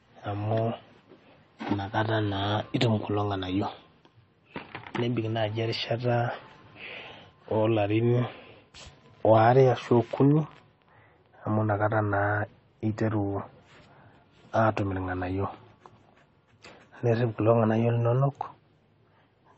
amu inakata naa itum kulo ng'anayio nebik naaji erishata olarin oare ashu okuni amu inakata naa iteru aatum irng'anayio nerrip kulo ng'anayio linonok